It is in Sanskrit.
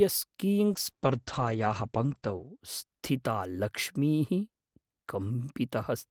अधोगामिपर्वतीयस्कीयिङ्ग्स्पर्धायाः पङ्क्तौ स्थिता लक्ष्मीः कम्पितहस्ता